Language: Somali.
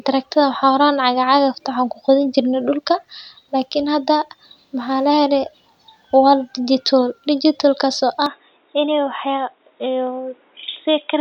cagaf cagafta ah waxa kuqodani jirne dulka lakin hda mxa lahele digital kaso ah inii si